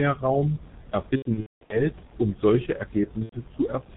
Mittelmeerraum erbitten mehr Geld, um solche Ergebnisse zu erzielen.